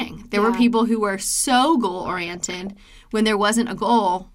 There yeah. were people who were so goal oriented when there wasn't a goal,